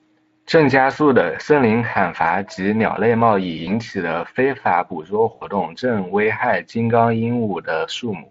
正加速的森林砍伐及鸟类贸易引起的非法捕捉活动正危害金刚鹦鹉的数目